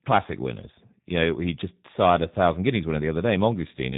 classic winners? You know, he just sired a thousand guineas winner the other day, Mangoustine in